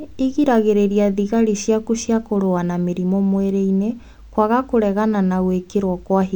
igiragĩrĩria thigari ciaku cia kũrũa na mĩrimũ mwĩrĩ-inĩ kwaga kũregana na gwĩkĩrwo kwa